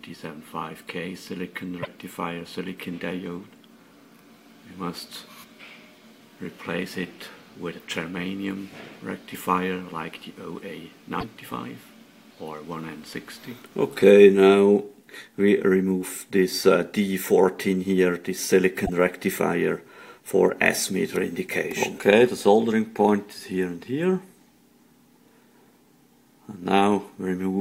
1S275K silicon rectifier, silicon diode. We must replace it with a germanium rectifier like the OA95 or 160. Okay, now we remove this uh, D14 here, this silicon rectifier for S meter indication. Okay, the soldering point is here and here. And now remove